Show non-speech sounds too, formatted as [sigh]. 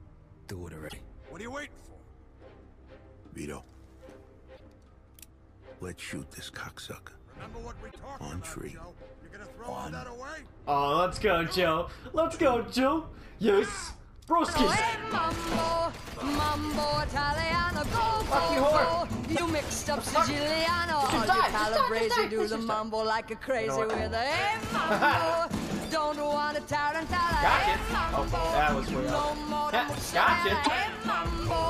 Do it already. What are you waiting for? Vito. Let's shoot this cocksucker. Entree. On. Oh, let's go, Joe. Let's go, Joe. Yes. Broskis. Mambo, mambo Italiano, go, go, go. You mixed up Siciliano. You calabrese do the mambo like a crazy with a hey, [laughs] mambo. Don't want a tarantella. Gotcha. Hey, mambo. Oh, that was No more gotcha. Hey, mambo,